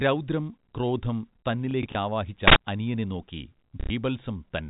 രൗദ്രം ക്രോധം തന്നിലേക്കാവാഹിച്ച അനിയനെ നോക്കി ബീഭത്സം തന്നെ